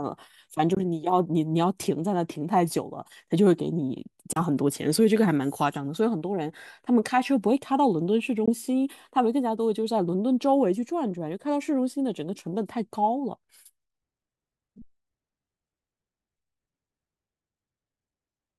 了，反正就是你要你你要停在那停太久了。他就会给你加很多钱，所以这个还蛮夸张的。所以很多人他们开车不会开到伦敦市中心，他们更加多的就是在伦敦周围去转转，就开到市中心的整个成本太高了。